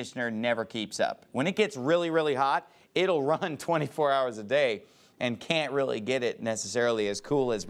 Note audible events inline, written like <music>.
conditioner never keeps up. When it gets really, really hot, it'll <laughs> run 24 hours a day and can't really get it necessarily as cool as